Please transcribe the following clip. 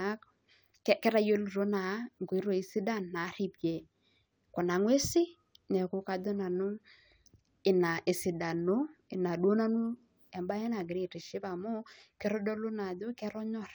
ketayilito ingoitoi sidai narhipie kuna ngwesi Etonyorha